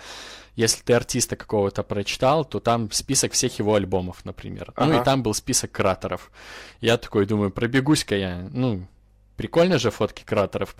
если ты артиста какого-то прочитал, то там список всех его альбомов, например. Ага. Ну и там был список кратеров. Я такой думаю, пробегусь-ка я, ну, прикольно же фотки кратеров